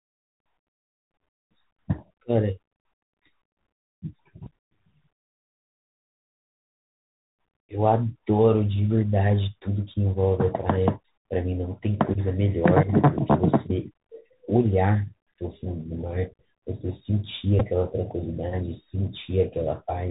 cara. Eu adoro de verdade tudo que envolve a praia. Para mim não tem coisa melhor do que você olhar para fundo do mar, você sentir aquela tranquilidade, sentir aquela paz.